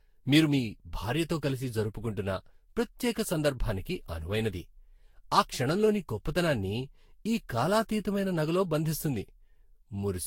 మీరు మీ భార్యతో కలిసి జరుపుకుంటున్న ప్రత్యేక సందర్భానికి అనువైనది, ఆ క్షణంలోని గొప్పతనాన్ని ఈ కాలాతీతమైన నగలో బంధిస్తుంది.